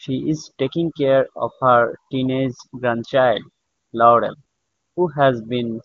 She is taking care of her teenage grandchild, Laurel, who has been